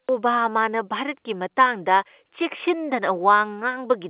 ꯑꯣꯕꯥꯃꯥꯅ ꯚꯥꯔꯠꯀꯤ ꯃꯇꯥꯡꯗ ꯆꯦꯛꯁꯤꯟꯗꯅ ꯋꯥ ꯉꯥꯡꯕꯒꯤꯗꯃꯛ